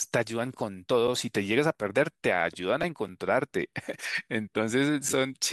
te ayudan con todo. Si te llegas a perder, te ayudan a encontrarte. Entonces son